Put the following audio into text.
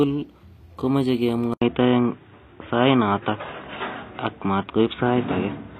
komeche kemwaita eng sainatak ak matkoib sait age.